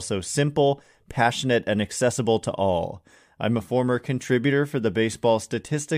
also simple, passionate, and accessible to all. I'm a former contributor for the baseball statistics